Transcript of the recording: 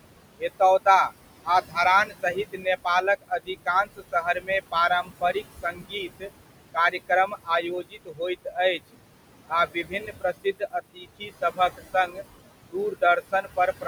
हेतौदा आ धरान सहित नेपालक अधिकाँश सहरमे पारम्परिक सङ्गीत कार्यक्रम आयोजित होइत अछि आ विभिन्न प्रसिद्ध अतिथिसभक सङ्ग दूरदर्शनपर